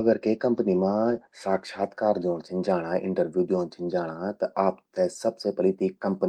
अगर के कंपनी मां साक्षात्कार द्योंण छिन जाणा, इंटरव्यू द्योंण छिन जाणा त आपते सबसे पलि तीं कंपन्या